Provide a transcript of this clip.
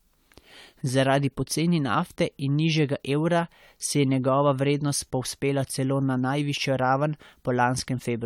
Zaradi poceni nafte in nižjega evra se je njegova vrednost povzpela celo na najvišjo raven po lanskem